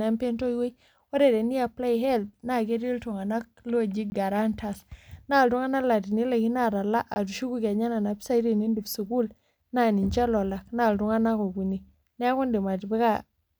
namba entowoii. Ore piya apply HELB, naa ketii iltung'ana loji guaranters naa iltung'anak laa tenilakino atalaa atushuku kenya nena pisai tenidip sukul na ninche lolak naa iltung'anak okuni. Neeku idim atipika